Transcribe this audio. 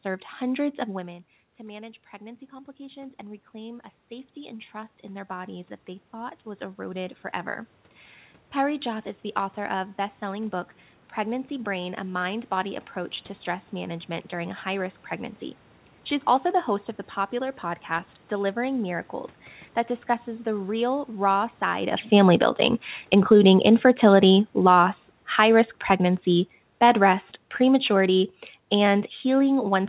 served hundreds of women to manage pregnancy complications and reclaim a safety and trust in their bodies that they thought was eroded forever. Parijat is the author of best-selling book Pregnancy Brain: A Mind-Body Approach to Stress Management During a High-Risk Pregnancy. She's also the host of the popular podcast Delivering Miracles that discusses the real, raw side of family building, including infertility, loss, high risk pregnancy, bed rest, prematurity, and healing once